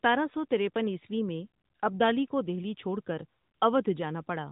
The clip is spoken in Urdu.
ستارہ سو ترپن عیسوی میں ابدالی کو دہلی چھوڑ کر اودھ جانا پڑا ۔